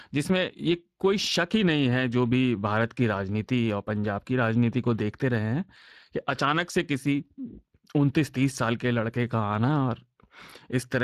जिसमें ये कोई शक ही नहीं है जो भी भारत की राजनीति और पंजाब की राजनीति को देखते रहे हैं कि अचानक से किसी उनतीस तीस साल के लड़के का आना और इस तरह